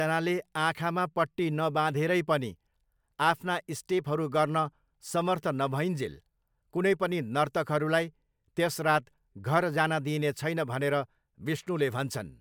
आँखामा पट्टी नबाँधेरै पनि आफ्ना स्टेपहरू गर्न समर्थ नभईन्जेल कुनै पनि नर्तकहरूलाई त्यस रात घर जान दिइने छैन भनेर विष्णुले भन्छन्।